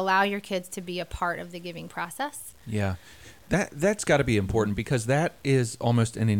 allow your kids to be a part of the giving process. Yeah. That that's got to be important because that is almost an